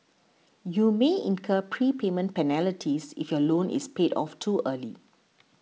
you may incur prepayment penalties if your loan is paid off too early